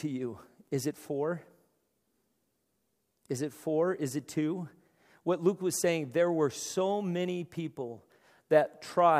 to you? Is it four? Is it four? Is it two? What Luke was saying, there were so many people that tried